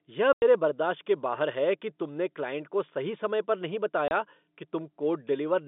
यह मेरे बर्दाश्त के बाहर है कि तुमने क्लाइंट को सही समय पर नहीं बताया कि तुम कोड डिलीवर